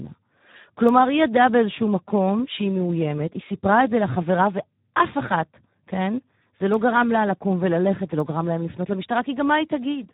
כלומר, היא ידעה באיזשהו מקום שהיא מאוימת, היא סיפרה את זה לחברה, ואף אחת, כן? זה לא גרם לה לקום וללכת, זה לא גרם להם לפנות למשטרה, כי גם מה היא תגיד?